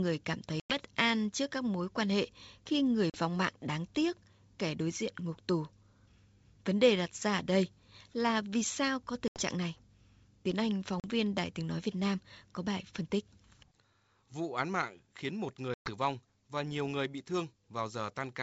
người cảm thấy bất an trước các mối quan hệ khi người vong mạng đáng tiếc, kẻ đối diện ngục tù. Vấn đề đặt ra ở đây là vì sao có thực trạng này? Tiến Anh, phóng viên Đài Tiếng Nói Việt Nam có bài phân tích. Vụ án mạng khiến một người tử vong và nhiều người bị thương vào giờ tan